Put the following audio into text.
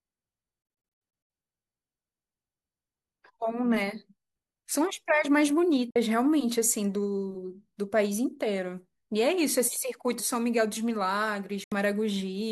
Bom, né? São as praias mais bonitas, realmente, assim, do, do país inteiro. E é isso, esse circuito São Miguel dos Milagres, Maragogi,